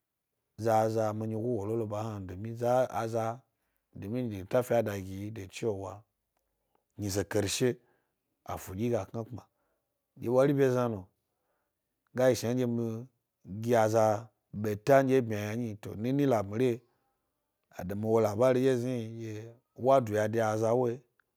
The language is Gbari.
zaza mi nyigo wo loll oba hnan. domi litafi aa da gi yiba cewa, myize karshe afudyiyiga knakpma, dye wari bye zna no. ga yi shnanndye mi gi aza ɓeta nɗye ebmya yna nyi, to nini lapmile, wato me wo labari ɗye ezhni hnin ɗye wa duya de azaz woyi